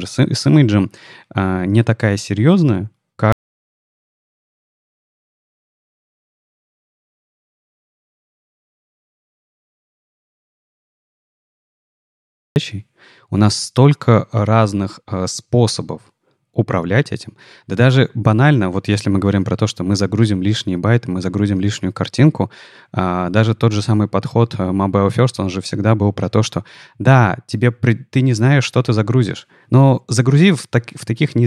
с, с имиджем э, не такая серьезная, как задачей, у нас столько разных э, способов управлять этим. Да даже банально, вот если мы говорим про то, что мы загрузим лишние байты, мы загрузим лишнюю картинку, а, даже тот же самый подход э, Mobile First, он же всегда был про то, что да, тебе ты не знаешь, что ты загрузишь, но загрузи в, так... в таких